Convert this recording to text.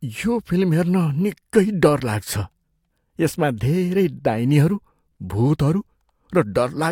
यो फिल्म हेर्न निकै डर लाग्छ। यसमा धेरै डाइनीहरू, भुतहरू र डरलाग्दा